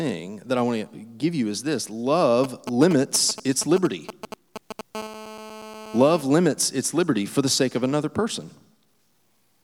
thing that I want to give you is this love limits its liberty. Love limits its liberty for the sake of another person.